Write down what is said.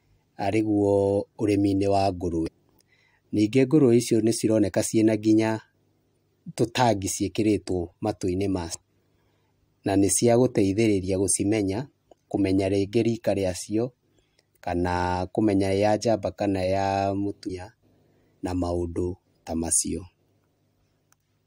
arĩguo ũrĩmi-inĩ wa ngũrwe. Ningĩ ngũrwe icio ni cironekana ciĩ na nginya tũ tag ciĩkĩrĩtwo matũinĩ macio. Na cia gũteithĩrĩria gũcimenya, kũmenya rĩngĩ rika rĩa cio, kana kũmenya ĩ ya njamba kana ĩ ya ya mũtumia, na maũndũ ta macio.